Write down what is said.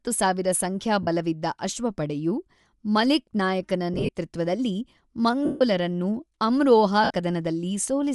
೩೦,೦೦೦ ಸಂಖ್ಯಾಬಲವಿದ್ದ ಅಶ್ವಪಡೆಯು, ಮಲಿಕ್ ನಾಯಕನ ನೇತೃತ್ವದಲ್ಲಿ ಮಂಗೋಲರನ್ನು ಅಮ್ರೋಹಾ ಕದನದಲ್ಲಿ